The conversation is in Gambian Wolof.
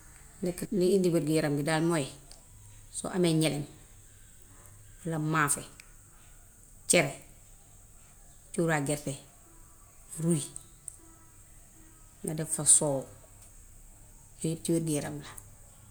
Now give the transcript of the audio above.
Lekk liy undi wér-gi-yaram gi daal mooy, soo amee ñebbe walla ñebbe, cere, cuuraay gerte, ruy, nga def fa soow. Lii yépp ci wér-gi-yaram la.